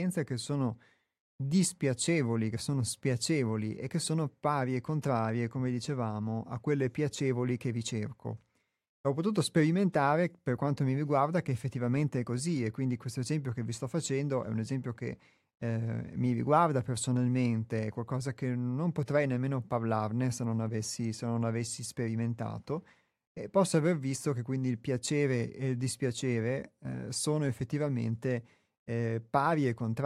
che sono dispiacevoli, che sono spiacevoli e che sono pari e contrarie, come dicevamo, a quelle piacevoli che vi cerco. Ho potuto sperimentare, per quanto mi riguarda, che effettivamente è così e quindi questo esempio che vi sto facendo è un esempio che eh, mi riguarda personalmente, è qualcosa che non potrei nemmeno parlarne se non avessi, se non avessi sperimentato. E posso aver visto che quindi il piacere e il dispiacere eh, sono effettivamente eh, pari e